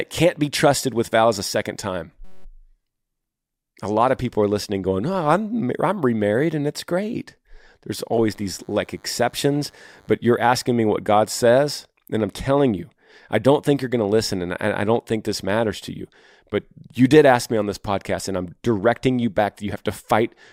that can't be trusted with vows a second time a lot of people are listening going, "Oh, I'm I'm remarried and it's great." There's always these like exceptions, but you're asking me what God says, and I'm telling you, I don't think you're going to listen and I, don't think this matters to you. But you did ask me on this podcast and I'm directing you back that you have to fight